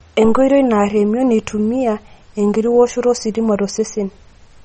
Enkoitoi naar emion eitumia enkiti woshoto ositima tosesen(TENS).